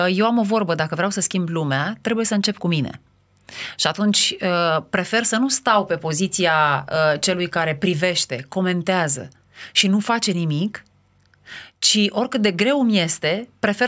eu am o vorbă, dacă vreau să schimb lumea, trebuie să încep cu mine. Și atunci uh, prefer să nu stau pe poziția celui care privește, comentează și nu face nimic, ci oricât de greu mi este, prefer